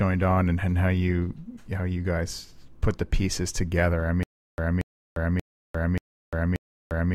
joined on and, and how you how you guys put the pieces together. I mean,